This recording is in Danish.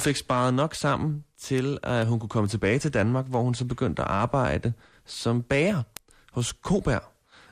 fik sparet nok sammen til, at hun kunne komme tilbage til Danmark, hvor hun så begyndte at arbejde som bager hos Koberg.